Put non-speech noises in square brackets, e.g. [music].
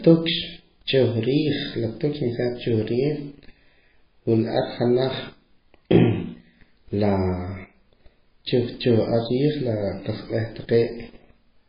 tukx chuj riij la tukx demasiado chuj riij wula ar janaj [noise] la chuj chuj ar riij la qa'sa b'eh taqee'